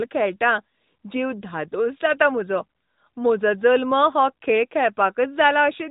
खेळटां, जीव धादोस जाता म्हजो. म्हजो जल्म हो खेळ खेळपाकच जाला अशें